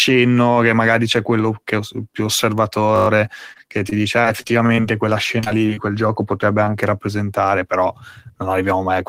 accenno che magari c'è quello che è più osservatore che ti dice ah, effettivamente quella scena lì di quel gioco potrebbe anche rappresentare, però non arriviamo mai a